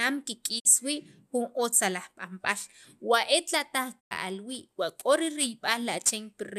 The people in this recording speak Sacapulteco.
kik'is wii' jun otzalaj b'anb'al wa etla' taj al wii' wa k'o ririyb'aal li achen pi